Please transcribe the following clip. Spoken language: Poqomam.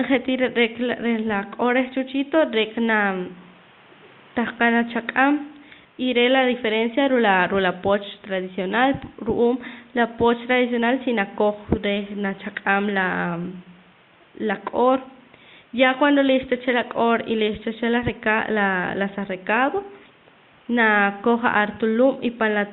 je'tii re'ka reh la q'oor reh chuchito re'ka naa tahqa' naqach'aam y re' la diferencia ruu' la ruu' la pooch tradicional ru'uum la pooch tradicional si nakoj reh nachaq'aam laa la q'oor ya cuando listo cha la q'oor y listo cha la recado la saa recado nakoj ja'ar tulub' y pan la